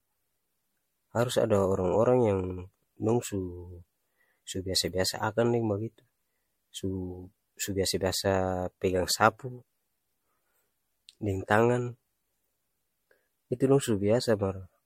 harus ada orang-orang yang dong su su-biasa-biasa akang deng bagitu su su-biasa-biasa pegang sapu deng tangan itu dong su biasa mar